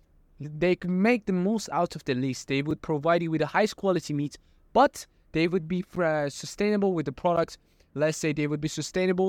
they could make the most out of the least. They would provide you with the highest quality meat, but they would be uh, sustainable with the products. Let's say they would be sustainable